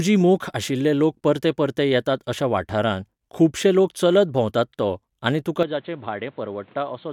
तुजी मोख आशिल्ले लोक परते परते येतात अशा वाठारांत, खूबशे लोक चलत भोंवतात तो, आनी तुका जाचें भाडें परवडत असो